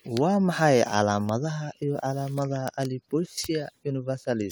Waa maxay calaamadaha iyo calaamadaha Alopecia universalis?